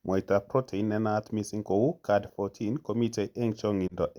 Mwaitab protein nenaat mising kou card14 komitei eng' chong'indo